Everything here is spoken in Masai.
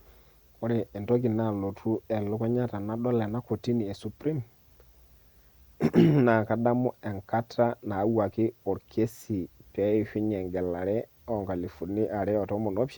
Ore entoki nalotu elukunya tenadol ena kotini e Supreme, na kadamu enkata nawuaki orkesi peishunye egelare onkalifuni are otomon